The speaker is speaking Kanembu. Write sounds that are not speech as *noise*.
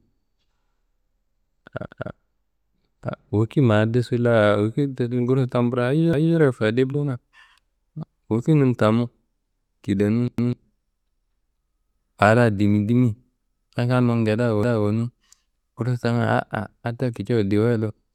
Woki ma de sulla *hesitation* woki de dun gursu tamburo ayiyero fayide bo na. *noise* Wokinum tamu kidenum a la dimidimi kakanun ngede awonimi. Gursu tamia aa addo kiciwo diyewa do